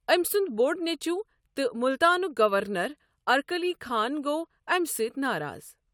ٲمۍ سنٛد بوٚڑ نچوُو تہٕ مُلتانُک گورنر ارکلی خان گو٘ امہِ سٕتۍ ناراض ۔